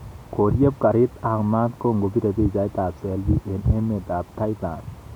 Koryeb karitab maat kongobire pichait ab selfi eng emet ab Thailand